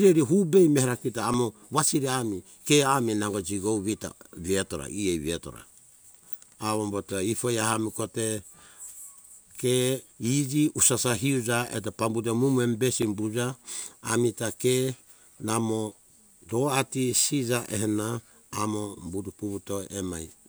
mireri hubei mera kito amo wasiri ehami ke hami nango jigovita vietora ievi vietora awo umbuto ifoi ehami kote ke iji isafa iuja eto pambuto mumu em besi umbuja amita ke namo do ati siza ena amo umbuto puvuto emai.